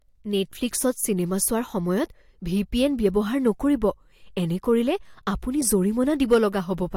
নেটফ্লিক্সত চিনেমা চোৱাৰ সময়ত ভি.পি.এন. ব্যৱহাৰ নকৰিব। এনে কৰিলে আপুনি জৰিমনা দিব লগা হ'ব